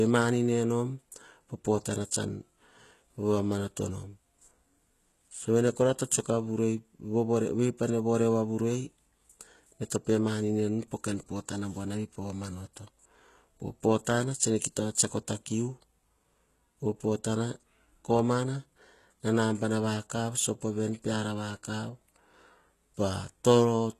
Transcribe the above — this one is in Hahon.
manin enom. Potana tsan vavamano tonom. Vei pane vorei voa vurei voa vurei. Ene topei manin enu po kain potana buanavi po vamanoto o potana tsene kita tsiako takiu. Povo potana koma nana bana vakav. Ven peara vakav, pa toro